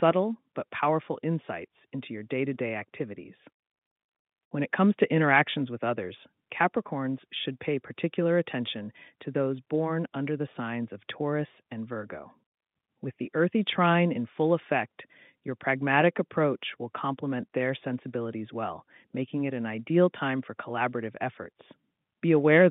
subtle but powerful insights into your day to day activities. When it comes to interactions with others, Capricorns should pay particular attention to those born under the signs of Taurus and Virgo. With the earthy trine in full effect, your pragmatic approach will complement their sensibilities well, making it an ideal time for collaborative efforts. Be aware,